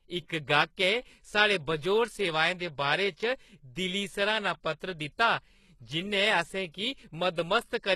इक गाह्कै साढ़ियें बेजोड़ सेवाएं दे बारे च दिली सरा‌ह्‌ना पत्र दित्ता जि'न्नै असें गी मदमस्त